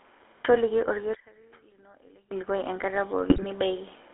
Toliki olkitarri lino ele kilikua enkata pookin nibaiki.